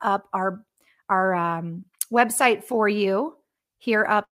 up our, our um, website for you here up